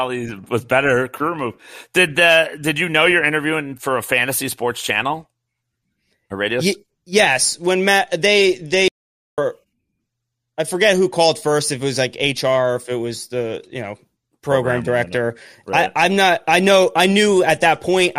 probably was better career move. Did uh, did you know you're interviewing for a fantasy sports channel, a radio? Y- yes, when Matt they they were, I forget who called first. If it was like HR, if it was the you know program, director. Right. I, I'm not. I know. I knew at that point.